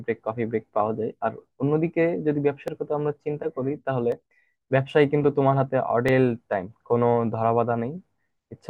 break coffee break পাওয়া যায় আর অন্যদিকে যদি ব্যবসার কথা আমরা চিন্তা করি তাহলে ব্যবসায় কিন্তু তোমার হাতে অডেল টাইম কোনো ধরা বাধা নেই ইচ্ছা